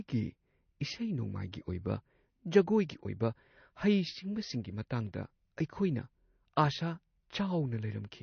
ꯏꯁꯩ-ꯅꯣꯡꯃꯥꯏꯒꯤ ꯑꯣꯏꯕ, ꯖꯒꯣꯏꯒꯤ ꯑꯣꯏꯕ ꯍꯩꯁꯤꯡꯕꯁꯤꯡꯒꯤ ꯃꯇꯥꯡꯗ ꯑꯩꯈꯣꯏꯅ ꯑꯥꯁꯥ ꯆꯥꯎꯅ ꯂꯩꯔꯝꯈꯤ꯫